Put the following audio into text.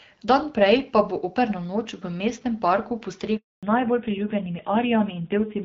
Dan prej pa bo Operna noč v mestnem parku postregla z najbolj priljubljenimi arijami in pevci